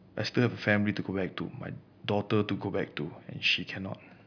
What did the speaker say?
I still family to go back to my daughter to go back to and she cannot